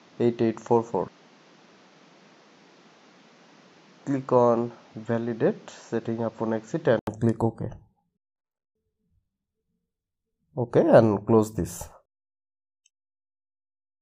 8844 click on validate setting upon exit and click ok ok and close this